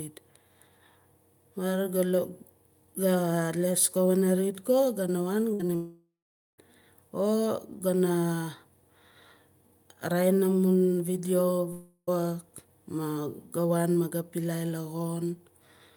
read maar ga les ko video varawak ma ga wan maga pilai la xon